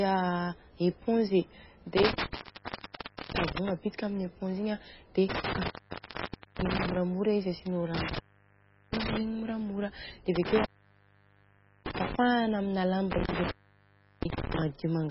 a epônzy dia bitika amin'ny epônzy igny a dia moramora izy dia asinô rano amin'ny ingy moramora dia fafana amina lamba madio